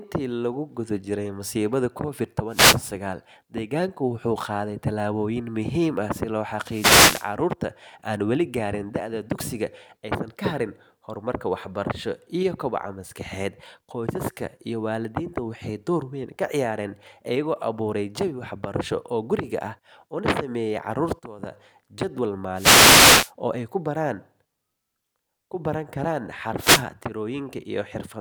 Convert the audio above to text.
Intii lagu jiray masiibadii covid toban iyo sagaal, deegaankaagu wuxuu qaaday tallaabooyin muhiim ah si loo xaqiijiyo in carruurta aan wali gaarin da'da dugsiga aysan ka harin horumarkooda waxbarasho iyo kobaca maskaxeed. Qoysaska iyo waalidiintu waxay door weyn ka ciyaareen, iyagoo abuuray jawi waxbarasho oo guriga ah, una sameeyay carruurta jadwal maalinle ah oo ay ku baran karaan xarfaha, tirooyinka, iyo xirfadaha